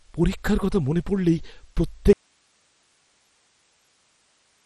পরীক্ষার কথা মনে পড়লেই প্রত্যেকবারই